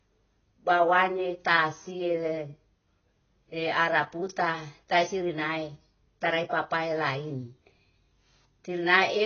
bawane tasiele re ara puta tai siri nai tarai papai lain. Tirina